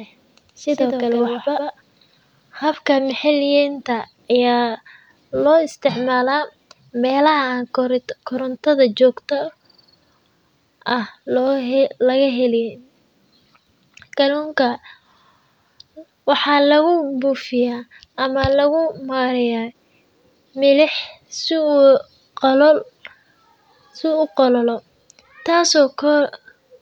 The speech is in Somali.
leh. Sidoo kale, habka milixeynta ayaa loo isticmaalaa meelaha aan koronto joogto ah laga helin; kalluunka waxaa lagu buufiyaa ama lagu mariyaa milix si uu u qalalo, taasoo ka